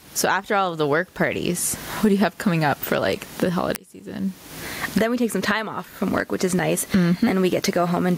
So after all of the work parties, what do you have coming up for like the holiday season? Then we take some time off from work, which is nice, mm-hmm. and we get to go home and